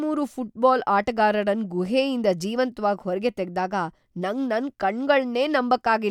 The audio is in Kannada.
ಫುಟ್ಬಾಲ್ ಆಟಗಾರರನ್ ಗುಹೆಯಿಂದ್ ಜೀವಂತ್ವಾಗಿ ಹೊರ್ಗೆ ತೆಗ್ದಾಗ ನಂಗ್ ನನ್ ಕಣ್ಣುಗಳನ್ನೇ ನಂಬಕ್ ಆಗಿಲ್ಲ.